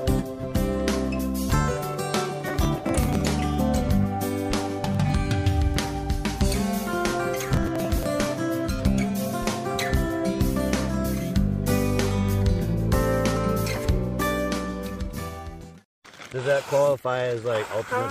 that qualify as like ultimate